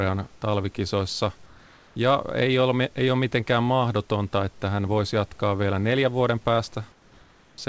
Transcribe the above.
Korean talvikisoissa. Ja ei ole, ei ole mitenkään mahdotonta, että hän voisi jatkaa vielä neljän vuoden päästä